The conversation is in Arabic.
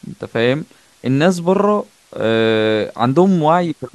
انت فاهم الناس بره آه، عندهم وعي في